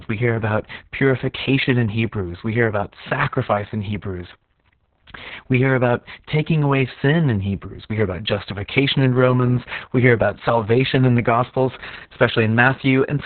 We hear about purification in Hebrews. We hear about sacrifice in Hebrews. We hear about taking away sin in Hebrews. We hear about justification in Romans. We hear about salvation in the Gospels, especially in Matthew. And